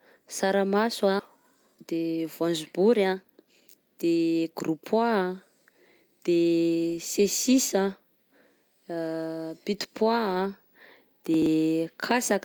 saramaso a, de voanjobory a, de gros pois a, de sesisa a, petit pois a, de kasaka